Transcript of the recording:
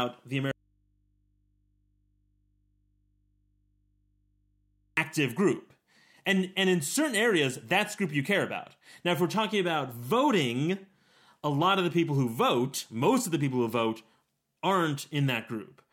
about the American active group. And and in certain areas, that's group you care about. Now, if we're talking about voting, a lot of the people who vote, most of the people who vote, aren't in that group.